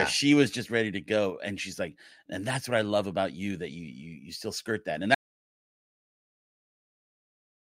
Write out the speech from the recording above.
she was just ready to go. And she's like, and that's what I love about you that you you you still skirt that. And